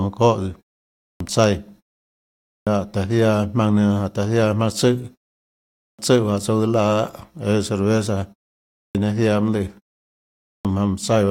tiuâ laã lahâ õâs cerveza iã nenã ziaã mønâ lùã jmaønã jmaønã mønâ tsaíã